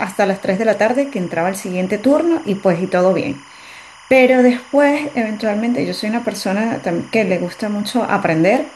hasta las 3 de la tarde que entraba el siguiente turno y pues y todo bien. Pero después, eventualmente, yo soy una persona tam- que le gusta mucho aprender